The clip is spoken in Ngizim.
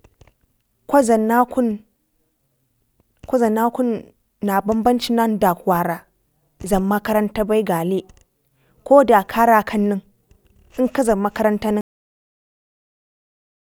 kwa dlamna kun kwa dlamna kun na bambanci na dak wara dlam makarantabai gale ko da ka rakan nen inkazan makaranta nen